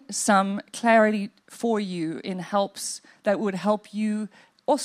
some clarity for you in helps that would help you also